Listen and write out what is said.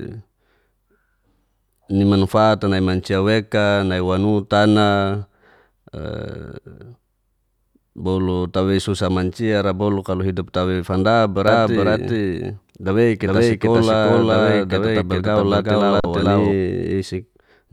nimanfaat'a nai mancia wekan nai wanu tana bolu tawei susa manciara bolu kalu idup tawei fanda berarti dawei kita sekolah, dawei kita tabergaul latila wawani'isik